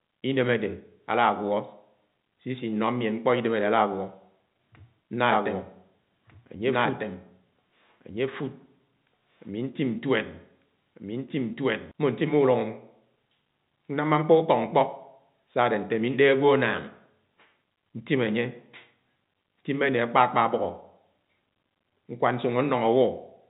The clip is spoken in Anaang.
iném adé àlàgwo, Sisi Ino ñyién ñkpo kidém ádè alague ñña tém ányé áfud ámi ñtim ñfuén mmotum mu-ùlúñg nnámá nkpọ ukọk ñkpo sáádé nte ámi ñdé agwo annáng ñtim anye ntim né akpakpa agboho nkwad nsono ñlong awo,